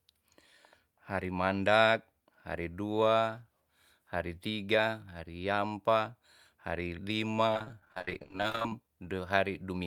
Hari mandat, hari dua, hari tiga, hari ampa, hari lima, hari enem, de hari duminggu